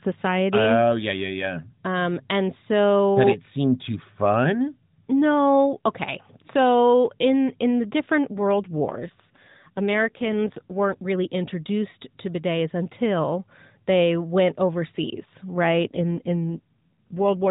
society. Oh yeah, yeah, yeah. Um, and so, but it seemed too fun. No, okay. So in in the different world wars, Americans weren't really introduced to bidets until they went overseas, right? In in World War